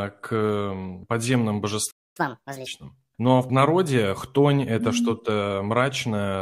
к подземным божествам различным. Но ну, а в народе хтонь – это mm-hmm. что-то мрачное,